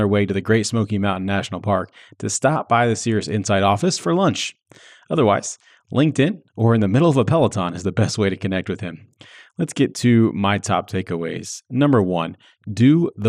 their way to the Great Smoky Mountain National Park to stop by the Cirrus Insight office for lunch. Otherwise, LinkedIn or in the middle of a Peloton is the best way to connect with him. Let's get to my top takeaways. Number one, do the